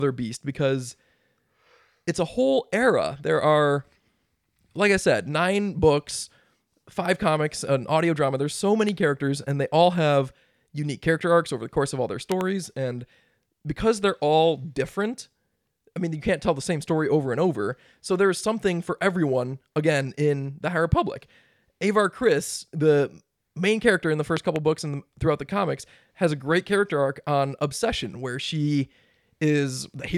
other beast because it's a whole era. There are, like I said, nine books, five comics, an audio drama. There's so many characters, and they all have unique character arcs over the course of all their stories. And because they're all different, I mean, you can't tell the same story over and over. So there is something for everyone, again, in the High Republic. Avar Kriss, the main character in the first couple books and throughout the comics, has a great character arc on Obsession, where she is the